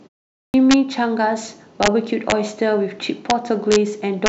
Chimichangas Barbecued Oysters with Chipotle Glaze and